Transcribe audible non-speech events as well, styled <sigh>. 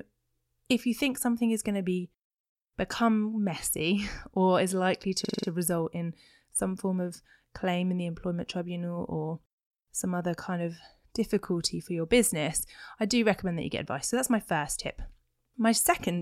if you think something is going to be become messy <laughs> or is likely to result in some form of claim in the employment tribunal or some other kind of difficulty for your business, I do recommend that you get advice. So that's my first tip. My second